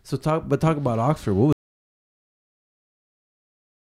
So talk, but talk about Oxford. What was